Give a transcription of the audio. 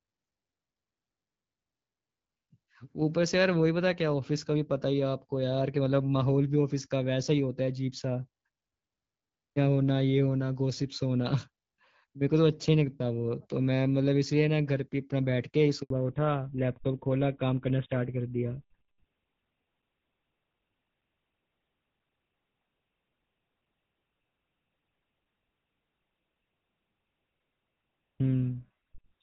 ऊपर से यार वही पता क्या ऑफिस का भी पता ही है आपको यार कि मतलब माहौल भी ऑफिस का वैसा ही होता है अजीब सा क्या होना ये होना गॉसिप्स होना मेरे को तो अच्छा ही नहीं लगता वो तो मैं मतलब इसलिए ना घर पे अपना बैठ के ही सुबह उठा लैपटॉप खोला काम करना स्टार्ट कर दिया हम्म